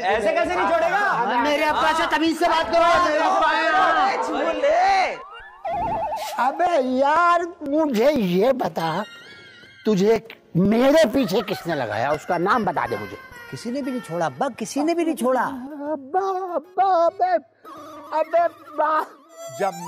ऐसे कैसे नहीं छोड़ेगा मेरे अब्बा से तमीज से बात करो अबे यार मुझे ये बता तुझे मेरे पीछे किसने लगाया उसका नाम बता दे मुझे किसी ने भी नहीं छोड़ा अब्बा किसी ने भी नहीं छोड़ा अब्बा अब्बा अबे अबे अब्बा जब